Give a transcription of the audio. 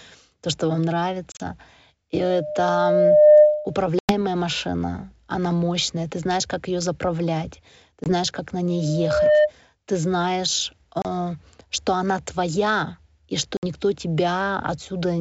то, что вам нравится. И это управляемая машина, она мощная, ты знаешь, как ее заправлять, ты знаешь, как на ней ехать, ты знаешь, э, что она твоя, и что никто тебя отсюда